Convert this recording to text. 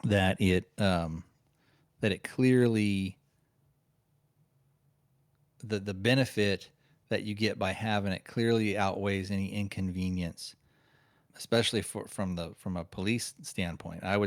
that it um, that it clearly the the benefit that you get by having it clearly outweighs any inconvenience, especially for, from the from a police standpoint. I would